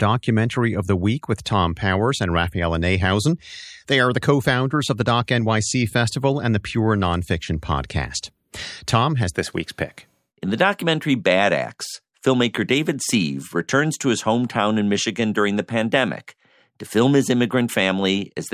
documentary of the week with Thom Powers and Raphaela Neihausen. They are the co founders of the Doc NYC Festival and the Pure Nonfiction Podcast. Tom has this week's pick. In the documentary Bad Axe, filmmaker David Siev returns to his hometown in Michigan during the pandemic to film his immigrant family as